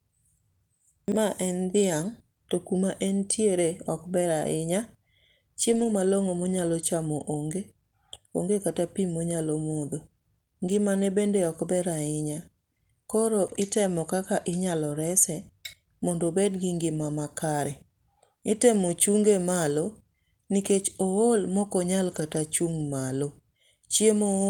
Ma en dhiang' to kuma entiere ok ber ahinya, chiemo malong'o monyalo chamo onge, onge kata pi monyalo modho, ngimane bende ok ber ahinya koro itemo kaka inyalo rese mondo obed gi ngima makare. Itemo chunge malo nikech ool maok onyal kata chung' malo. Chiemo